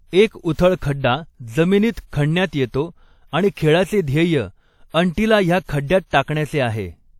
एक उथळ खड्डा जमीनीत खणण्यात येतो आणि खेळाचे ध्येय अंटीला ह्या खड्ड्यात टाकण्याचे आहे.